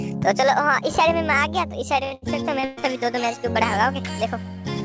तो चलो हाँ इस साइड में मैं आ गया तो इस साइड में देख सकते हो मेरे पास अभी दो दो मैच के ऊपर आ गया ओके देखो